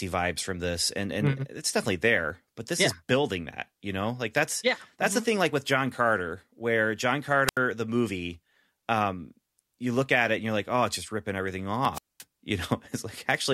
vibes from this, and and mm-hmm. it's definitely there. But this yeah. is building that, you know, like that's yeah, that's mm-hmm. the thing. Like with John Carter, where John Carter the movie, um, you look at it and you're like, oh, it's just ripping everything off. You know, it's like, actually,